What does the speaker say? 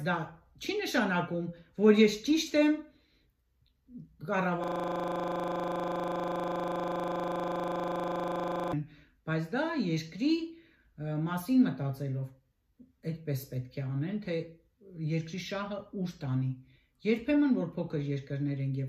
դա չի նշանակում, որ ես ճիշտ եմ կառավարությունները ունեն, բայց դա երկրի մասին մտածելով այդպես պետք է անեն, թե երկրի շահը ուր տանի։ Երբեմն որ փոքր երկրներ են եւ